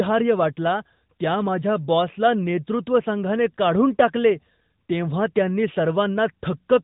अपरिहार्य वाटला, त्या माझ्या बॉसला नेतृत्व संघाने काढून टाकले तेव्हा त्यांनी सर्वांना थक्क